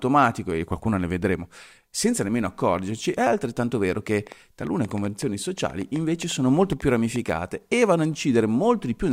automatico e qualcuno ne vedremo, senza nemmeno accorgerci, è altrettanto vero che talune convenzioni sociali invece sono molto più ramificate e vanno a incidere molto di più